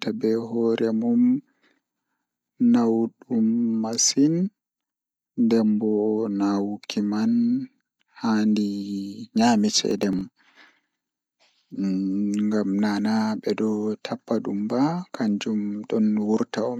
ko fayde e ngoodi, ko ɓuri woni daande, e teddungal e maayoowal. Haa, moƴƴere ngoodi ko ɓe njannde waawataa, ɗum weli fiyaa woni